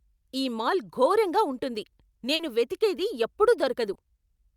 ఈ మాల్ ఘోరంగా ఉంటుంది. నేను వెతికేది ఎప్పుడూ దొరకదు.